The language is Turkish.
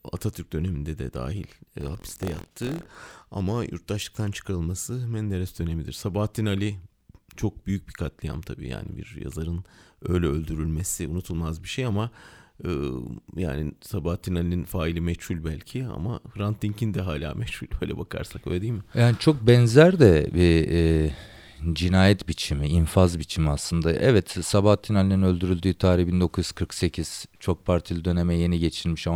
Atatürk döneminde de dahil e, hapiste yattı. Ama yurttaşlıktan çıkarılması Menderes dönemidir. Sabahattin Ali çok büyük bir katliam tabii yani bir yazarın öyle öldürülmesi unutulmaz bir şey ama e, yani Sabahattin Ali'nin faili meçhul belki ama Hrant Dink'in de hala meçhul öyle bakarsak öyle değil mi? Yani çok benzer de bir e, cinayet biçimi, infaz biçimi aslında. Evet Sabahattin Ali'nin öldürüldüğü tarih 1948 çok partili döneme yeni geçilmiş ama